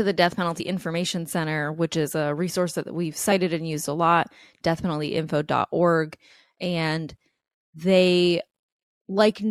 to the Death Penalty Information Center, which is a resource that we've cited and used a lot, deathpenaltyinfo.org, and they likened